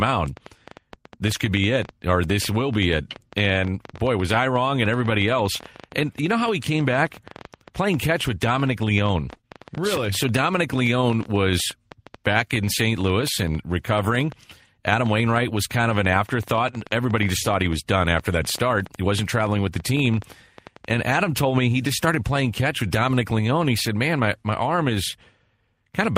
mound this could be it or this will be it. And boy, was I wrong and everybody else. And you know how he came back? Playing catch with Dominic Leone. Really? So, so Dominic Leone was back in St. Louis and recovering. Adam Wainwright was kind of an afterthought, and everybody just thought he was done after that start. He wasn't traveling with the team. And Adam told me he just started playing catch with Dominic Leone. He said, Man, my, my arm is kind of